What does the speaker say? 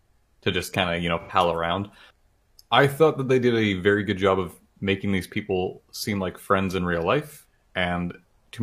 to just kind of you know pal around. I thought that they did a very good job of making these people seem like friends in real life, and to